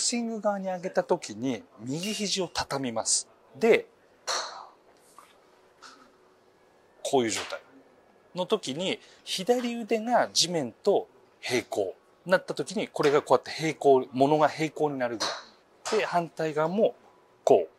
スイング側に上げた時に右肘を畳みますでこういう状態の時に左腕が地面と平行なった時にこれがこうやって平行物が平行になるぐらいで反対側もこう